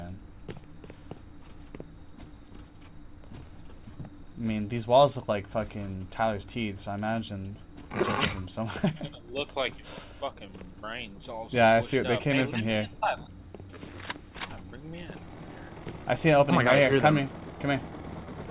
in. I mean, these walls look like fucking Tyler's teeth, so I imagine from somewhere. look like fucking brains all. Yeah, I see what they came in from here. I see an opening oh God, here. Come here. Come here.